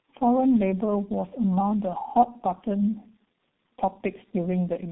foreign labour was among the hot button topics during the